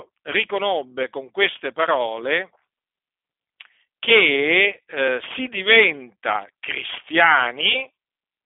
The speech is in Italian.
riconobbe con queste parole che eh, si diventa cristiani